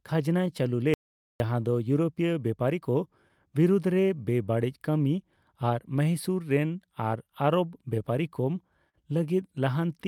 ᱠᱷᱟᱡᱽᱱᱟᱭ ᱪᱟᱹᱞᱩ ᱞᱮᱫ ᱡᱟᱦᱟᱸ ᱫᱚ ᱤᱭᱩᱨᱳᱯᱤᱭᱚ ᱵᱮᱯᱟᱨᱤ ᱠᱚ ᱵᱤᱨᱩᱫ ᱨᱮ ᱵᱮᱼᱵᱟᱹᱲᱤᱡ ᱠᱟᱹᱢᱤ ᱟᱨ ᱢᱚᱦᱤᱥᱩᱨ ᱨᱮᱱ ᱟᱨ ᱟᱨᱚᱵᱽ ᱵᱮᱯᱟᱨᱤ ᱠᱚᱢ ᱞᱟᱹᱜᱤᱫ ᱞᱟᱦᱟᱱᱛᱤ